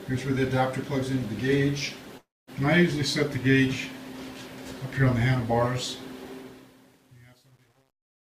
here's where the adapter plugs into the gauge. And I usually set the gauge up here on the handlebars. You have somebody hold it for you,